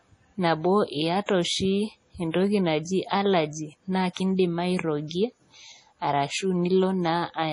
nabo iata oshi entoki naji allergy, naa kiidim airrogie, ashu nilo naa